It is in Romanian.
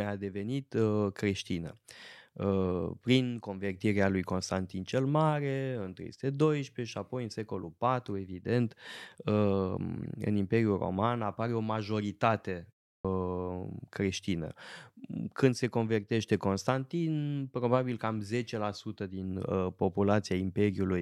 a devenit ă, creștină prin convertirea lui Constantin cel Mare în 312 și apoi în secolul IV, evident, în Imperiul Roman apare o majoritate creștină când se convertește Constantin, probabil cam 10% din uh, populația Imperiului